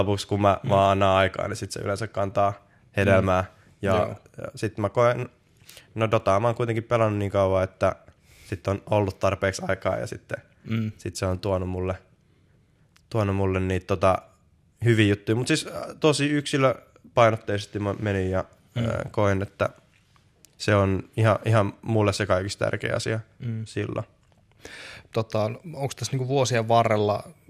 lopuksi, kun mä mm. vaan annan aikaa, niin sitten se yleensä kantaa hedelmää. Mm. Ja, ja sitten mä koen, no Dotaa mä oon kuitenkin pelannut niin kauan, että sitten on ollut tarpeeksi aikaa ja sitten mm. sit se on tuonut mulle, tuonut mulle niitä tota, hyviä juttuja. Mutta siis äh, tosi yksilöpainotteisesti mä menin ja mm. äh, koen, että se on ihan, ihan mulle se kaikista tärkeä asia mm. silloin. Tota, onko tässä niinku vuosien varrella